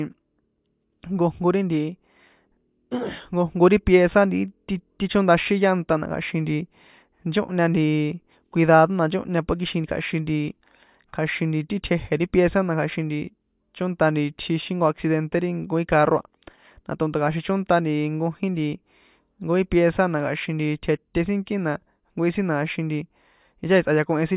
jnkojnko ri nti jnkojnko ri pieza nti ti ti chóndaxin llanta na kja̱xin nti nchóhña nti cuidado na nchŏhña na kixin kja̱xin nti kja̱xin nti ti tjeje̱ ti pieza na kja̱xin nti chónta tjixin jnko accidente ri nkojin carro a na tanto kja̱xin cónta nkojin nkojin pieza na kja̱xin nti tjeté sínkí na nkojin sin kjaxin nti ticháxi̱n tsꞌayakohen sin